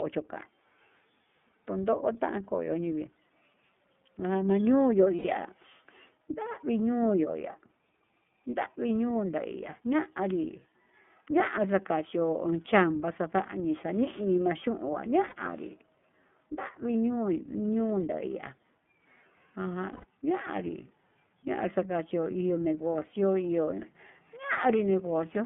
choka'a chotonka koyo'ó nivii nañayunío ihá, ndavii ñuu yuu ihá ndaviñun ndaí ihá ña'avii ña'a xakaxhió ho chamba xaxañii xañini machun vaí ña'avi ñamí ñuu, vii yundaiyá ajan ñanrí ña'a xakaxhió ihó me'e voxió ihó ñanrí negoció